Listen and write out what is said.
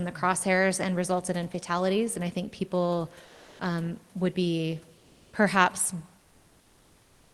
in the crosshairs and resulted in fatalities. And I think people um, would be perhaps,